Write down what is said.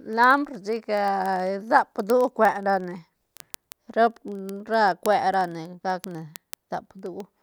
lampr chic dap du cue ra ne rop ra cue ra ne gac ne dap du